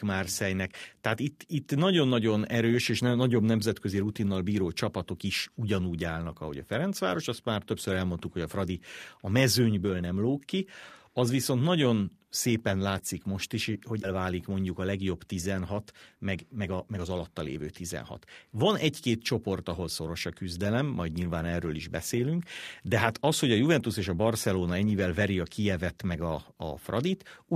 Márszejnek, tehát itt, itt nagyon-nagyon erős és nagyobb nemzetközi rutinnal bíró csapatok is ugyanúgy állnak, ahogy a Ferencváros, azt már többször elmondtuk, hogy a Fradi a mezőnyből nem lóg ki, az viszont nagyon szépen látszik most is, hogy elválik mondjuk a legjobb 16, meg, meg, a, meg az alatta lévő 16. Van egy-két csoport, ahol szoros a küzdelem, majd nyilván erről is beszélünk, de hát az, hogy a Juventus és a Barcelona ennyivel veri a Kievet meg a, a Fradit,